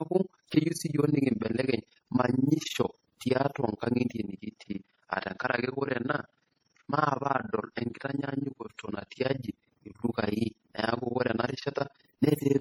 keyieu sii yiok nikimbelekeny manyisho tiatua nkang'itie nikitii, aa tenkarake kore ena, maape adol enkitanyaanyukoto natii aji? ildukai, neeku kore enarishata netaa